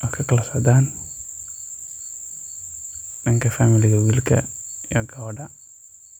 danka wilka iyo gabada,